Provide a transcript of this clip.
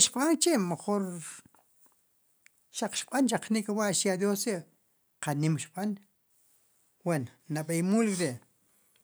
xiqb'an k'chi' mejoor xaq jnik'wa'chi' xyaa dioos wi' qanim xiqb'an, ween nab'ey muul ri'